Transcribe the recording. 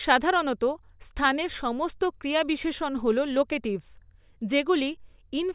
সাধারণত স্থানের সমস্ত ক্রিয়াবিশেষণ হল 'লোকেটিভস', যেগুলি